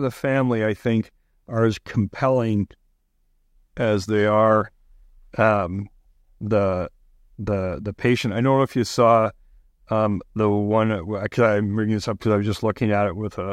the family I think are as compelling as they are um, the the the patient. I don't know if you saw um, the one because uh, I'm bringing this up because I was just looking at it with a uh,